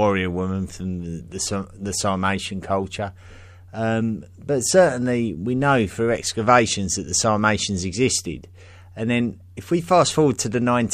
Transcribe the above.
warrior woman from the, the, the Sarmatian culture. Um, but certainly, we know through excavations that the Sarmatians existed. And then, if we fast forward to the